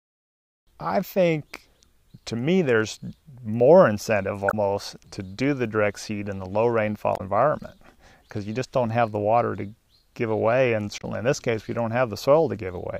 I think to me there's more incentive almost to do the direct seed in the low rainfall environment because you just don't have the water to give away and certainly in this case we don't have the soil to give away.